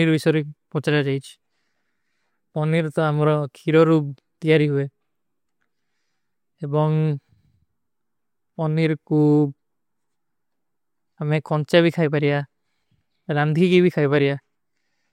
ଵିସୋରୀ ପୁଛଲା ଜାଯୀଚ। ପନୀର ତୋ ହମାରା ଖୀରୋ ରୂବ ଦିଯାରୀ ହୁଏ। ଏବାଂଗ ପନୀର କୋ ହମେଂ ଖୌଂଚ୍ଯା ଭୀ ଖାଈ ବାରିଯା, ରାଂଧୀ କୀ ଭୀ ଖାଈ ବାରିଯା।